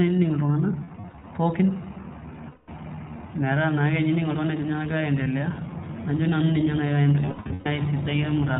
nainining' iltung'anak pookin metaa naa ining' ake oltung'ani entoki nagira aiendelea ore amu ina naai enkoitoi sidai ormutandao